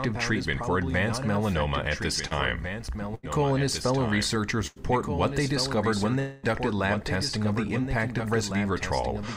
compound is probably not an effective treatment for advanced melanoma at this time. Nicholl and his fellow researchers report what they discovered when they conducted lab testing of the impact of resveratrol